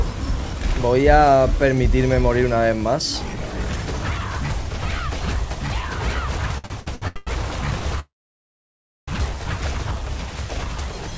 Voy a permitirme morir una vez más.